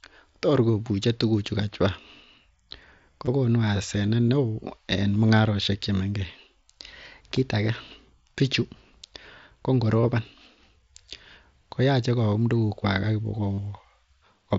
kochobchige tuguk chik kora yaitia kobokualda